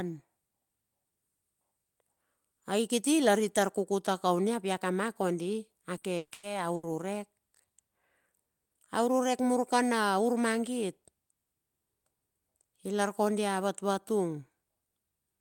Ai kiti lar itar kukuta kaun ia ap ia kama kondi a keke, aurarek. Aururek mur ka na ur mangit, ailar kondi a vatvatung.